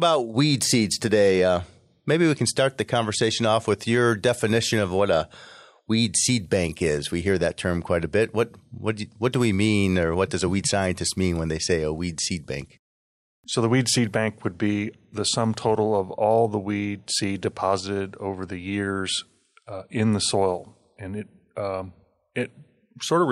about weed seeds today. Uh, maybe we can start the conversation off with your definition of what a weed seed bank is. We hear that term quite a bit. What what do, what do we mean, or what does a weed scientist mean when they say a weed seed bank? So the weed seed bank would be the sum total of all the weed seed deposited over the years uh, in the soil, and it um, it sort of